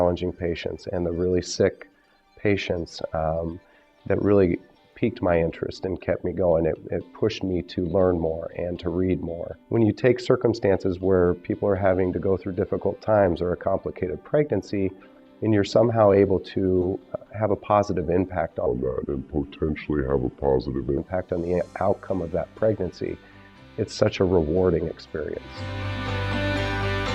challenging patients and the really sick patients um, that really piqued my interest and kept me going. It, it, pushed me to learn more and to read more. When you take circumstances where people are having to go through difficult times or a complicated pregnancy, and you're somehow able to uh, have a positive impact on that and potentially have a positive impact on the outcome of that pregnancy, it's such a rewarding experience.